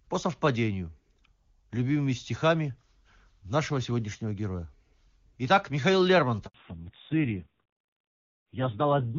по совпадению любимыми стихами нашего сегодняшнего героя. Итак, Михаил Лермонтов, Мцири. Я сдал одной